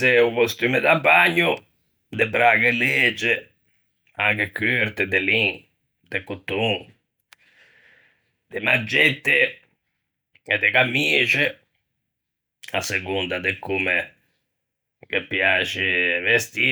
o costumme da bagno, de braghe legie, anche curte, de lin, de coton, de maggette e de camixe, à segonda de comme ghe piaxe vestîse,